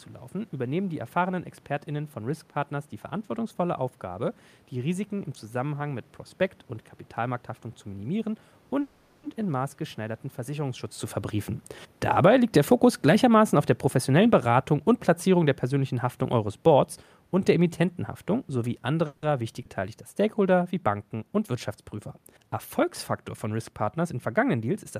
zu laufen, übernehmen die erfahrenen ExpertInnen von Risk Partners die verantwortungsvolle Aufgabe, die Risiken im Zusammenhang mit Prospekt- und Kapitalmarkthaftung zu minimieren und in maßgeschneiderten Versicherungsschutz zu verbriefen. Dabei liegt der Fokus gleichermaßen auf der professionellen Beratung und Platzierung der persönlichen Haftung eures Boards und der Emittentenhaftung sowie anderer wichtiger beteiligter Stakeholder wie Banken und Wirtschaftsprüfer. Erfolgsfaktor von Risk Partners in vergangenen Deals ist